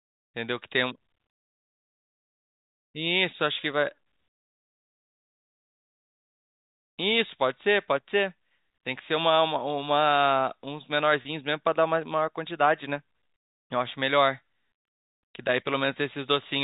entendeu? Que tem um... Isso, acho que vai... Isso, pode ser, pode ser. Tem que ser uma, uma, uma- uns menorzinhos mesmo para dar uma maior quantidade, né? Eu acho melhor. Que daí pelo menos esses docinhos